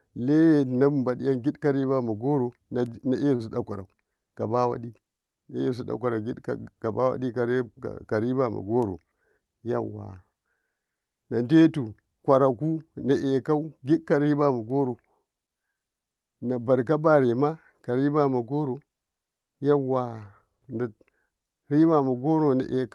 liwino umbaleye, liwino umbaleye dina`adakoro karibama goro gabawadi na`asudakworo gabawadi na`asudakoro ka ribama goro gabawadi ka ribama ka ribama goro yawonedeto kwaraku na`aduka ribama goro narko barema ben ka goro ribama goro ribama